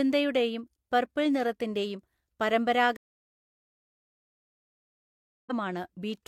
മജന്തയുടെയും purple നിറത്തിന്റെയും പരമ്പരാഗത ഉറവിടമാണ് ബീറ്റ്റൂട്ട്.